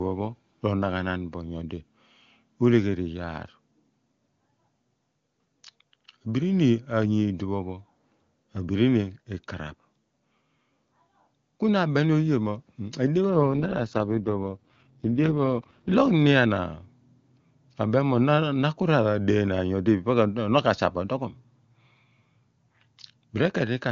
pho r'onagha naan bo bidi olegheriiyaar iduon pho abirini oleeghi iyaar ku na abeni oye pho mo edien phe phen pho nar'a sa bo̱ loogh nian a? Ka beem mo na ra nea nann nyodi ipe odira sa bo̱ duughu m? Bele keni ka